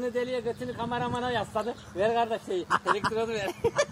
deliye götünü kameramana yasladı. Ver kardeş şeyi. Elektrodu ver.